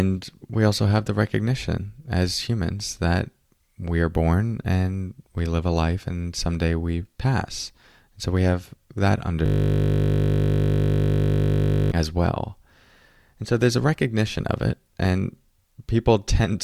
And we also have the recognition as humans that we are born and we live a life and someday we pass. So we have that understanding as well. And so there's a recognition of it, and people tend